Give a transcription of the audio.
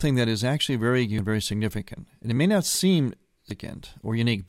that is actually very unique and very significant. And it may not seem significant or unique,